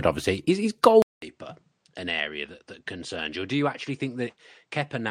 obviously. Is, is goalkeeper an area that, that concerns you? Or do you actually think that Kepa